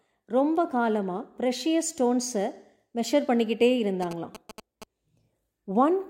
ரொம்ப காலமாக precious ஸ்டோன்ஸை measure பண்ணிக்கிட்டே இருந்தாங்களாம் ஒன்